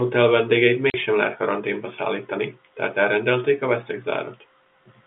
Hotel vendégeit mégsem lehet karanténba szállítani, tehát elrendelték a vesztegzárat.